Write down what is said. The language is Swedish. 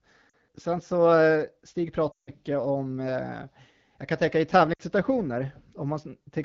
Sen så, eh, Stig pratar mycket om, eh, jag kan tänka i tävlingssituationer, om man till